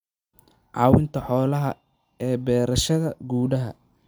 Caawinta xoolaha ee beerashada gudaha.